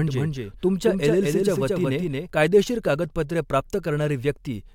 म्हणजे तुमच्या एलएलसीच्या वतीने कायदेशीर कागदपत्रे प्राप्त करणारी व्यक्ती